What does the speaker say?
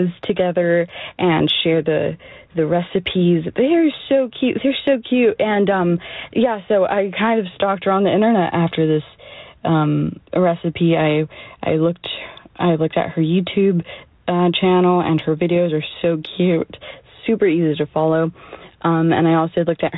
together and share the the recipes. They're so cute. They're so cute. And um, yeah, so I kind of stalked her on the internet after this um, recipe. I I looked I looked at her YouTube uh, channel and her videos are so cute. Super easy to follow. Um, and I also looked at